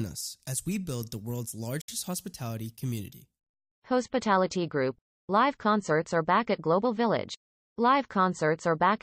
us as we build the world's largest hospitality community. Hospitality Group. Live concerts are back at Global Village. Live concerts are back